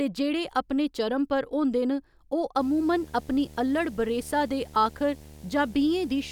ते जेह्‌‌ड़े अपने चरम पर होंदे न ओह्‌‌ अमूमन अपनी अल्लढ़ बरेसा दे आखर जां बीहें दी